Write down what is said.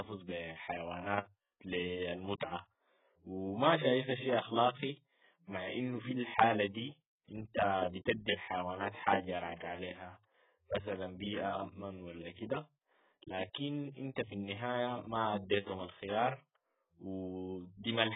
بحيوانات لي المتعة و ما شايفة شي أخلاقي مع انو في الحالة دي انت بتدي الحيوانات حاجة راجة ليها، مثلا بيئة اامن من ولا كده، لكن انت في النهاية ما اديتهم الخيار و دي ما